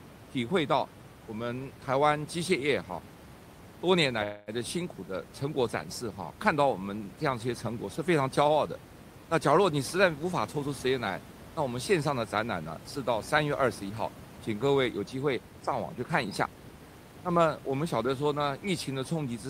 体会到我们台湾机械业哈。多年来的辛苦的成果展示，哈，看到我们这样一些成果是非常骄傲的。那假如你实在无法抽出时间来，那我们线上的展览呢是到三月二十一号，请各位有机会上网去看一下。那么我们晓得说呢，疫情的冲击之